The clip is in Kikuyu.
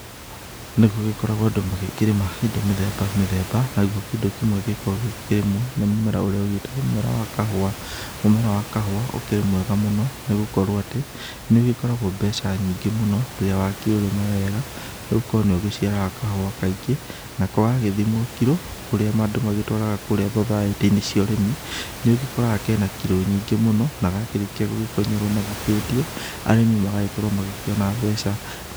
Nĩ gũgĩkoragwo andũ magĩkĩrĩma indo mĩthemba mĩthemba, naguo kĩndũ kĩmwe gĩkoragwo gĩgĩkĩrĩmwo nĩ mũmera ũrĩa ũgĩtagwo mũmera wa kahũa, mũmera wa kahũa ũkĩrĩ mwega mũno nĩ gũkorwo atĩ, nĩ ũgĩkoragwo mbeca nyingĩ mũno rĩrĩa wakĩũrĩma wega, nĩ gũkorwo nĩ ũciaraga kahũa kaingĩ, nako gagĩthimwo kiro kũrĩa andũ magĩtwaraga kũrĩa thothaitĩ-inĩ cia ũrĩmi, nĩ ũgĩkoraga kena kiro nyingĩ mũno, na gakĩrĩkia gũgĩkonyorwo na gũkĩendio, arĩmi magagĩkorwo magĩkĩona mbeca